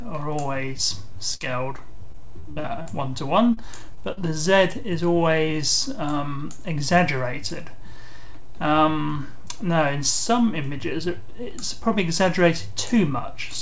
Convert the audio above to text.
are always scaled uh, one to one, but the Z is always um, exaggerated. Um, now, in some images, it's probably exaggerated too much,